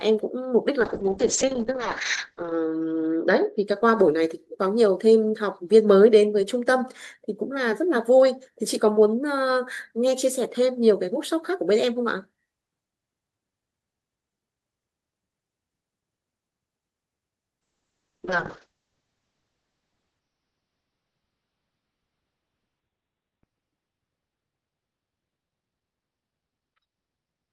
em cũng mục đích là cũng muốn tuyển sinh tức là ờ, đấy thì các qua buổi này thì cũng có nhiều thêm học viên mới đến với trung tâm thì cũng là rất là vui thì chị có muốn ờ, nghe chia sẻ thêm nhiều cái workshop khác của bên em không ạ? Vâng.